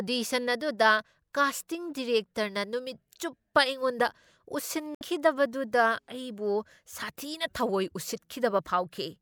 Audition ꯑꯗꯨꯗ casting ꯗꯤꯔꯦꯛꯇꯔꯅ ꯅꯨꯃꯤꯠ ꯆꯨꯞꯄ ꯑꯩꯉꯣꯟꯗ ꯎꯁꯤꯟꯅꯈꯤꯗꯕꯗꯨꯗ ꯑꯩꯕꯨ ꯁꯥꯊꯤꯅ ꯊꯥꯑꯣꯢ ꯎꯁꯤꯠꯈꯤꯗꯕ ꯐꯥꯎꯈꯤ꯫